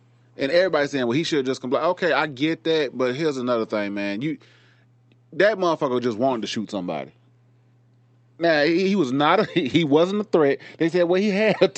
and everybody's saying, well, he should just comply. Okay, I get that, but here's another thing, man. You that motherfucker just wanted to shoot somebody. Now he, he was not a, he wasn't a threat. They said, well, he had a